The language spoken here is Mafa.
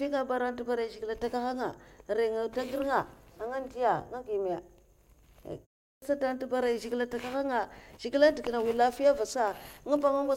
amb aranta ba arai zhigile an'takahanga, arai nta ger nga, nga ndiya nga gaume. kasata ntenta ba arai zhigile an'takahanga, a zhigile dekinna mwi lafiya avasa ngu ba angangots